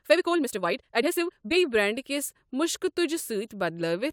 Fevicol Mr White اٮ۪ڈہٮ۪سِو بییٚہِ بریٚنڑ کِس مُشکہٕ تُجہٕ سۭتۍ بدلٲوَتھ؟